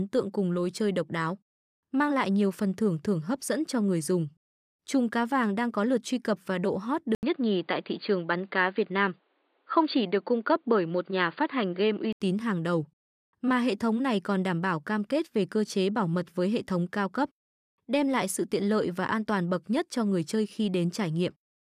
tượng cùng lối chơi độc đáo, mang lại nhiều phần thưởng thưởng hấp dẫn cho người dùng. Trùng cá vàng đang có lượt truy cập và độ hot đứng nhất nhì tại thị trường bắn cá Việt Nam. Không chỉ được cung cấp bởi một nhà phát hành game uy tín hàng đầu, mà hệ thống này còn đảm bảo cam kết về cơ chế bảo mật với hệ thống cao cấp, đem lại sự tiện lợi và an toàn bậc nhất cho người chơi khi đến trải nghiệm.